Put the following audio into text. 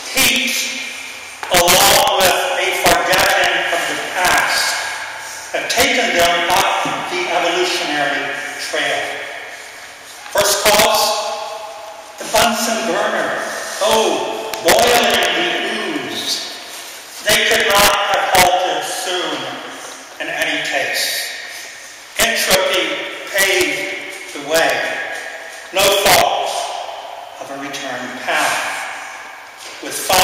Heat, along with a forgetting of the past, have taken them up the evolutionary trail. First cause, the Bunsen burner. Oh, boiling the ooze. They could not have halted Entropy paved the way. No thought of a return path. With fire